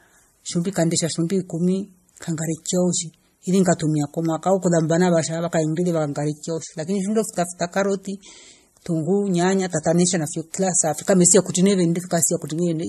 shumbi kandesha shumbi ikumi kangare kyioshi ili ngatumia kwa mwaka kula mndavana vashala kindule lwangaioshi lakini vindo futafuta karoti, kitungu, nyanya tatanishwa na fyotila safi kamisia kutenile lendifo kasia kutemili ndi